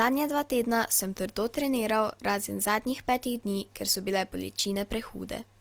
Zadnja dva tedna sem trdo treniral, razen zadnjih petih dni, ker so bile bolečine prehude.